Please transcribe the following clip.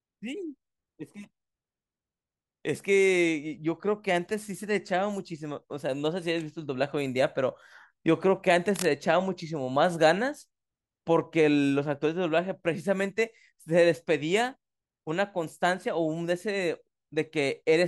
Sí, es que, es que yo creo que antes sí se le echaba muchísimo, o sea, no sé si has visto el doblaje hoy en día, pero yo creo que antes se le echaba muchísimo más ganas porque los actores de doblaje precisamente se les pedía una constancia o un deseo de que eres